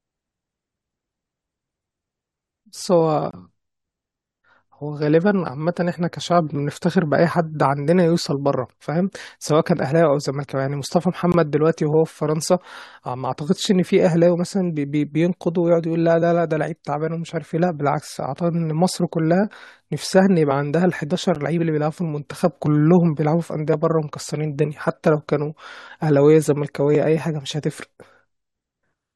بس هو هو غالبا عامة احنا كشعب بنفتخر بأي حد عندنا يوصل بره فاهم سواء كان أهلاوي أو زملكاوي يعني مصطفى محمد دلوقتي وهو في فرنسا آه، ما أعتقدش إن في أهلاوي مثلا بي بي بينقضوا ويقعد يقول لا ده لا ده لعيب تعبان ومش عارف إيه لا بالعكس أعتقد إن مصر كلها نفسها إن يبقى عندها ال 11 لعيب اللي بيلعبوا في المنتخب كلهم بيلعبوا في أندية بره ومكسرين الدنيا حتى لو كانوا أهلاوية زملكاوية أي حاجة مش هتفرق